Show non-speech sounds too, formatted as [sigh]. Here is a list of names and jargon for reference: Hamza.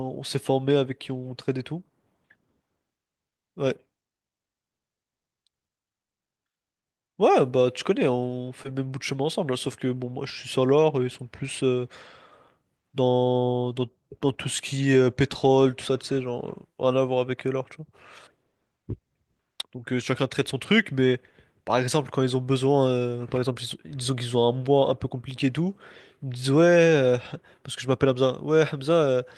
on s'est formé, avec qui on trade et tout. Ouais. Ouais, bah, tu connais, on fait le même bout de chemin ensemble. hein, Sauf que, bon, moi, je suis sur l'or, eux, ils sont plus. euh, dans, dans, dans tout ce qui est euh, pétrole, tout ça, tu sais, genre, rien à voir avec euh, l'or, tu vois. Donc euh, chacun traite son truc, mais par exemple, quand ils ont besoin, euh, par exemple, ils, ils- disons qu'ils ont un mois un peu compliqué et tout, ils me disent, ouais, euh, [laughs] parce que je m'appelle Hamza, ouais, Hamza,